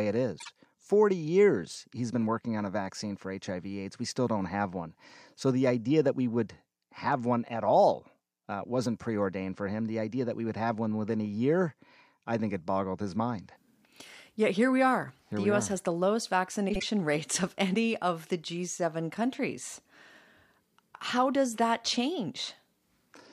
it is. 40 years he's been working on a vaccine for HIV AIDS. We still don't have one. So the idea that we would have one at all uh, wasn't preordained for him. The idea that we would have one within a year, I think it boggled his mind. Yet here we are. Here the we US are. has the lowest vaccination rates of any of the G7 countries. How does that change?